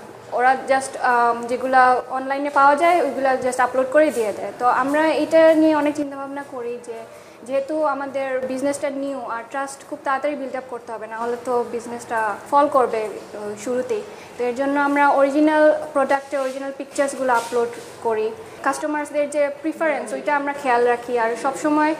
ওরা জাস্ট যেগুলো অনলাইনে পাওয়া যায় ওইগুলো জাস্ট আপলোড করে দিয়ে দেয় তো আমরা এটা নিয়ে অনেক চিন্তাভাবনা করি যে যেহেতু আমাদের বিজনেসটা নিউ আর ট্রাস্ট খুব তাড়াতাড়ি বিল্ড আপ করতে হবে নাহলে তো বিজনেসটা ফল করবে শুরুতেই তো এর জন্য আমরা অরিজিনাল প্রোডাক্টে অরিজিনাল পিকচার্সগুলো আপলোড করি কাস্টমার্সদের যে প্রিফারেন্স ওইটা আমরা খেয়াল রাখি আর সবসময়